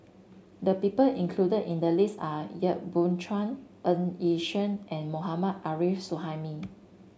the people include in the list are Yap Boon Chuan Ng Yi Sheng and Mohammad Arif Suhaimi